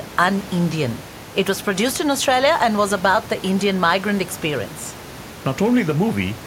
UnIndian. It was produced in Australia and was about the Indian migrant experience. Not only the movie,